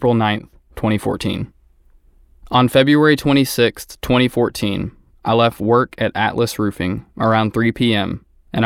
9, 2014. On February 26, 2014, I left work at Atlas Roofing around 3 p.m. and